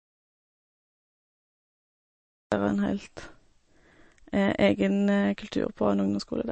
studere en heilt egen kultur på en ungdomsskole